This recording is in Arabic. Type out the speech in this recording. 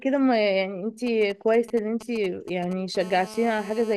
كده ما يعني انت كويس ان انت يعني شجعتيني على حاجه زي